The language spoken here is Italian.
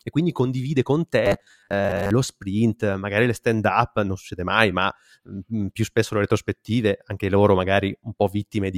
e quindi condivide con te eh, lo sprint, magari le stand up, non succede mai, ma mh, mm, più spesso le retrospettive, anche loro magari un po' vittime